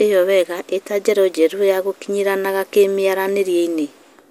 īo wega ī ta njīra njerū ya gūkinyīranaga kīmīaranīrie-inī